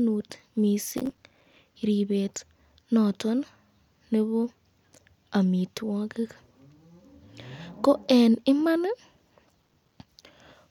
mising ripet noton nebo amitwokik, ko eng Iman